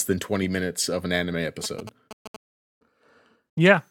than 20 minutes of an anime episode yeah